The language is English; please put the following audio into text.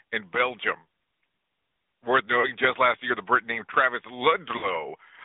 and Belgium. Worth noting, just last year, the Brit named Travis Ludlow